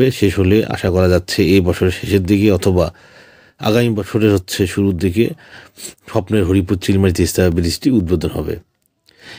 শেষ হলে আশা করা যাচ্ছে এই বছরের শেষের দিকে অথবা আগামী বছরের হচ্ছে শুরুর দিকে স্বপ্নের হরিপুর চিলমারি তিস্তা ব্রিজটি উদ্বোধন হবে